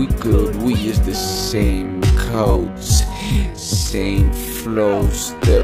we good, we use the same codes Same flows that